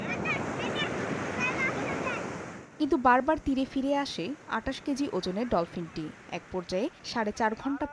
কিন্তু বারবার তীরে ফিরে আসে আটাশ কেজি ওজনের ডলফিনটি এক পর্যায়ে সাড়ে চার ঘন্টা